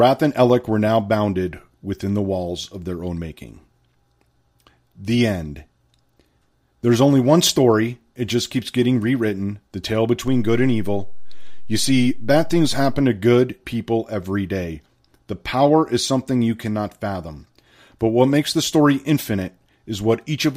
and Alec were now bounded within the walls of their own making. The end. There's only one story, it just keeps getting rewritten, the tale between good and evil. You see, bad things happen to good people every day. The power is something you cannot fathom. But what makes the story infinite is what each of